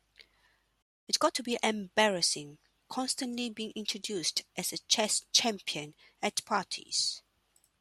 It got to be embarrassing, constantly being introduced as a chess champion at parties.